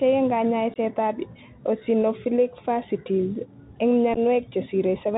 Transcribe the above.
eng kanyaiset ab eosionophilic fasciitis ang mnyanwek che sirei